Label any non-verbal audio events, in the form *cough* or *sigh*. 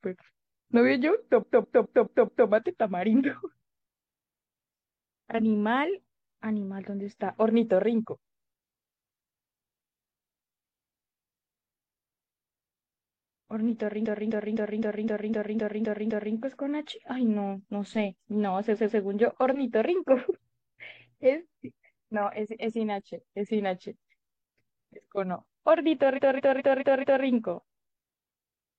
súper. ¿No veo yo? Tomate tamarindo. *laughs* Animal, animal, ¿dónde está? Ornitorrinco. Ornitorrinco es con H. Ay, no, no sé. No, según yo, ornitorrinco. *laughs* Es, no, es, es sin H, es sin H. Es con O. Ornitorrinco.